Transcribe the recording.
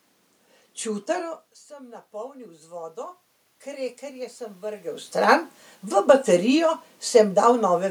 Čutaro sem napolnil z vodo, krekerje sem vrgel stran, v baterijo sem dal nove